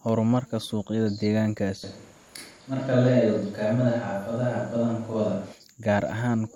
horumarka suuqyada deegaankaas. Marka la eego dukaamada xaafadaha badankooda, gaar ahaan